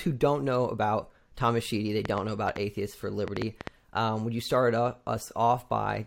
who don't know about Thomas Sheedy, they don't know about Atheists for Liberty. Um, would you start uh, us off by